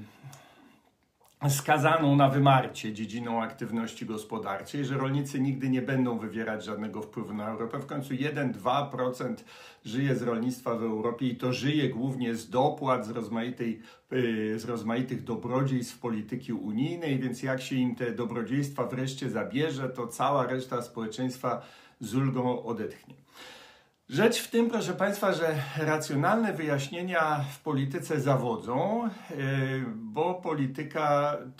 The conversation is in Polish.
skazaną na wymarcie dziedziną aktywności gospodarczej, że rolnicy nigdy nie będą wywierać żadnego wpływu na Europę. W końcu 1-2% żyje z rolnictwa w Europie i to żyje głównie z dopłat, z, rozmaitej, y, z rozmaitych dobrodziejstw polityki unijnej, więc jak się im te dobrodziejstwa wreszcie zabierze, to cała reszta społeczeństwa z ulgą odetchnie. Rzecz w tym, proszę Państwa, że racjonalne wyjaśnienia w polityce zawodzą, e, bo polityka